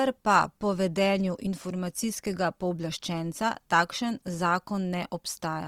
pa po vedenju informacijskega pooblaščenca takšen zakon ne obstaja.